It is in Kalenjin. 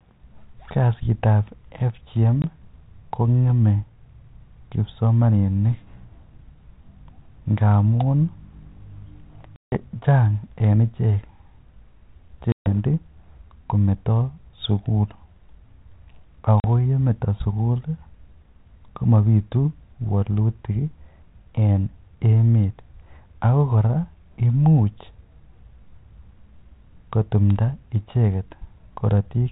Kasitab FGM ko ng'eme kipsomaninik ngamun chang en ichek che bendi kometo sugl. AGo yemeto sugul komabitu waluitik en emet. Ago kora imuch kotumda icheget korotik